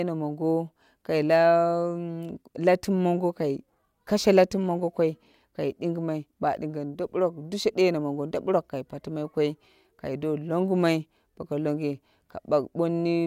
kumba mongo, kai lau deiro mongo kai lau latɨm mongo, kai kashe latim mongo koi kai dingimai ba dingeni ndoburok, dushe ɗino mongo ndoburok kai patimai koi kai do longumai boko longe ka bonni